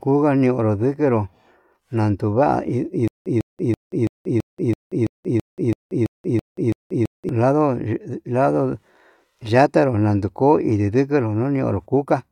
Kokova niunu nukenró nakuva'a inde la lado yakanru naduu ko'o, ididikero nianku kuu kuka.